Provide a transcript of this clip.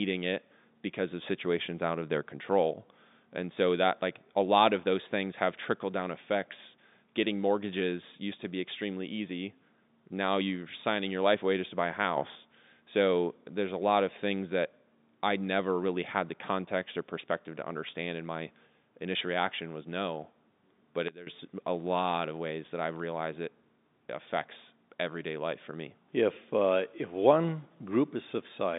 needing it because of situations out of their control. And so that, like, a lot of those things have trickle down effects. Getting mortgages used to be extremely easy. Now you're signing your life away just to buy a house. So there's a lot of things that I never really had the context or perspective to understand. And my initial reaction was no but there's a lot of ways that I've realized it affects everyday life for me. If, uh, if one group of society,